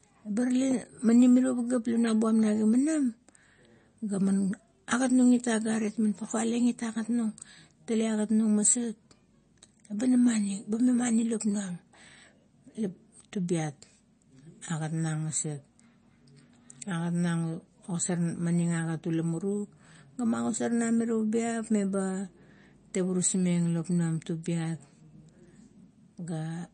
Leba rale maning mirio pageap la nuabuam na gimanam ga man agat nung agarit, man fafate eag it agat nung maset. Eba namaning, memaning lop nuam tubiat. Agat nung maset, agat osar nang maning agat ula muru, ga magosarnang mirie ubiap meba tevurus meng lop nuam tubiat, ga.